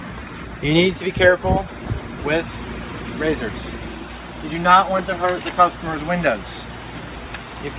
you need to be careful with razors. You do not want to hurt the customer's windows. If